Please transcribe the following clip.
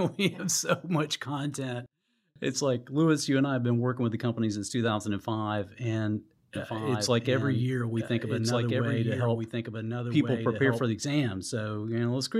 we have so much content. It's like Lewis, you and I have been working with the company since 2005, and uh, it's like every year we think of another way to help people prepare for the exam. So, you know, let's create